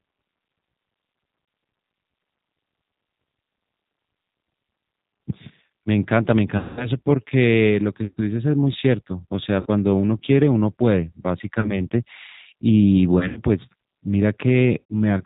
Me encanta, me encanta eso porque lo que dices es muy cierto. O sea, cuando uno quiere, uno puede, básicamente. Y bueno, pues mira que me ha